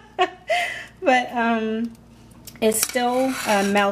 but um, it's still uh, melting